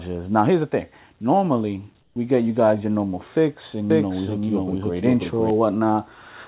Now here's the thing. Normally we get you guys your normal fix and you know we hook you up with a great intro or whatnot.